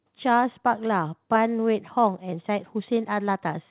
Charles Paglar Phan Wait Hong and Syed Hussein Alatas